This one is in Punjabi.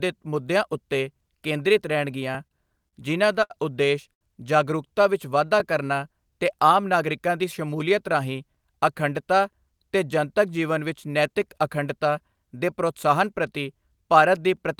ਮੁੱਦਿਆਂ ਉੱਤੇ ਕੇਂਦ੍ਰਿਤ ਰਹਿਣਗੀਆਂ, ਜਿਨ੍ਹਾਂ ਦਾ ਉਦੇਸ਼ ਜਾਗਰੂਕਤਾ ਵਿੱਚ ਵਾਧਾ ਕਰਨਾ ਤੇ ਆਮ ਨਾਗਰਿਕਾਂ ਦੀ ਸ਼ਮੂਲੀਅਤ ਰਾਹੀਂ ਅਖੰਡਤਾ ਤੇ ਜਨਤਕ ਜੀਵਨ ਵਿੱਚ ਨੈਤਿਕ ਅਖੰਡਤਾ ਦੇ ਪ੍ਰੋਤਸਾਹਨ ਪ੍ਰਤੀ ਭਾਰਤ ਦੀ